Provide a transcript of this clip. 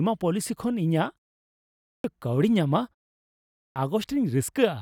ᱵᱤᱢᱟᱹ ᱯᱚᱞᱤᱥᱤ ᱠᱷᱚᱱ ᱤᱧᱟᱹᱜ ᱠᱟᱹᱣᱰᱤᱧ ᱧᱟᱢᱟ ᱚᱜᱟᱥᱴ ᱨᱤᱧ ᱨᱟᱹᱥᱠᱟᱹᱜᱼᱟ